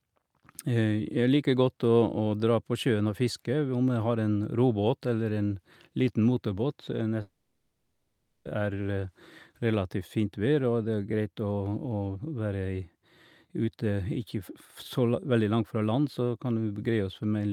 Jeg liker godt å å dra på sjøen og fiske, om jeg har en robåt eller en liten motorbåt, så er det er relativt fint vær, og det er greit å å være i ute, ikke f f så la veldig langt fra land, så kan du greie oss med en